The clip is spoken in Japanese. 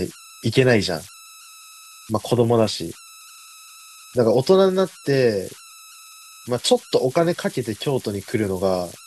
で行けないじゃん。まあ子供だし。だから大人になって、まあちょっとお金かけて京都に来るのが